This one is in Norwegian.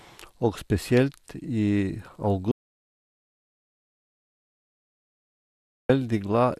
Og spesielt i august veldig glad